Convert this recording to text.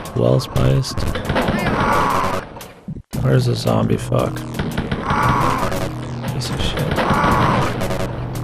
Well spiced? Where's the zombie fuck?